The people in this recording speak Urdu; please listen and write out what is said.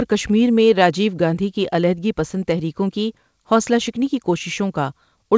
کشمیر میں راجیو گاندھی کی علیحدگی پسند تحریکوں کی حوصلہ شکنی کی کوششوں کا